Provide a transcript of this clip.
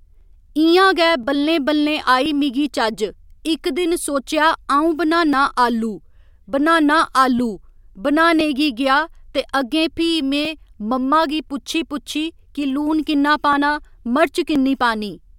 इयां गै बल्लें बल्लें आई मिगी चज्ज इक दिन सोचेआ अ'ऊं बनाना आलू बनाना आलू बनाने गी गेआ ते अग्गें फ्ही में मम्मा गी पुच्छी पुच्छी कि लून किन्ना पाना मर्च किन्नी पानी